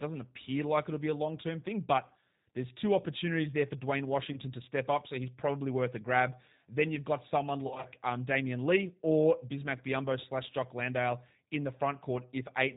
doesn't appear like it'll be a long term thing, but there's two opportunities there for Duane Washington to step up, so he's probably worth a grab. Then you've got someone like um, Damion Lee or Bismack Biyombo slash Jock Landale in the front court if Ayton